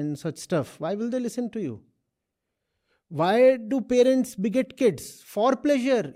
such stuff. Why will they listen to you? Why do parents beget kids? For pleasure,